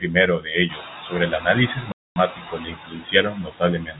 primero de ellos sobre el Análisis matemático le influenciaron notablemente.